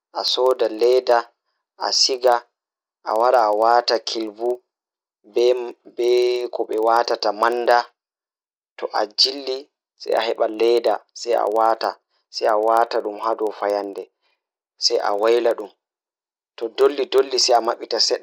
e kayndu ngam rewɓe haɗi. Toɗɗi waɗaɗo njahɗude ɗiɗɗo e ndiwru sabu rewɓe waɗude seɗɗa. Fittoɗo oila walaa maa suɓeɗɗo iriɗe rewɓe haɗe e puccu. Ngal rewɓe waɗata seɗɗa ngam rewɓe ɗum njiyata